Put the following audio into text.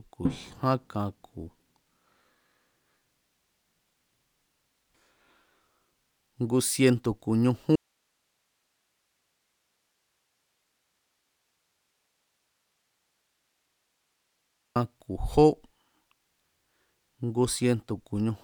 ku̱ ñujún kan ku̱ jó, ngu sinetu̱ ku̱ ñujún